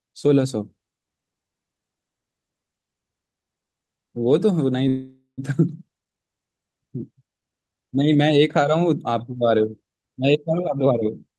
सोलह सौ वो तो होना ही था नहीं मैं एक हारा हूँ आप दो हारे हो मैं एक हारा हूँ आप दो हारे हो